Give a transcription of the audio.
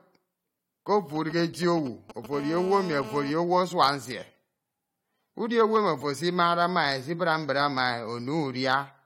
ke ofo udigbe eti owu usua nsie. Udi owu emi esumade ma e, esibra mbra ma e, ono e udia,